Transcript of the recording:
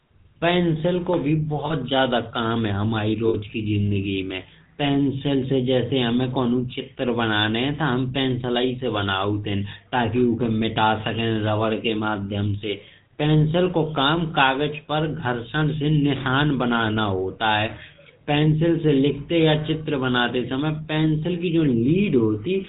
पेंसिल को भी बहुत ज्यादा काम है। हमाय रोज की जिंदगी में पेंसिल से जैसे हम कओनो चित्र बनाने हैं। ता हम पेंसिलाइ से बनावट है। ताकि उखे मिटा सके रबर के माध्यम से। पेंसिल को काम कागज पर घर्षण से निशान बनाना होत है। पेंसिल से लिखते या चित्र बनाते समय पेंसिल की जोन लीड होत। ही